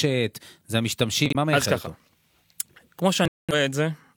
הרשת? זה המשתמשים? מה מייחד אותו? כמו שאני רואה את זה,